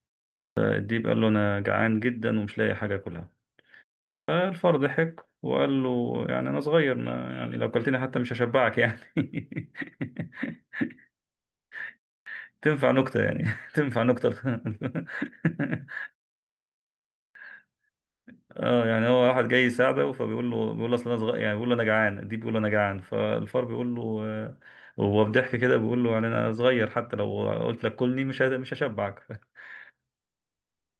فالديب قال له انا جعان جدا ومش لاقي حاجه اكلها فالفار ضحك وقال له يعني أنا صغير ما يعني لو قلتني حتى مش هشبعك يعني تنفع نكتة يعني تنفع نكتة اه يعني هو واحد جاي يساعده فبيقول له بيقول له أصل أنا صغير يعني بيقول له أنا جعان دي بيقول له أنا جعان فالفار بيقول له آه، وهو بضحك كده بيقول له يعني أنا صغير حتى لو قلت لك كلني مش هت- مش هشبعك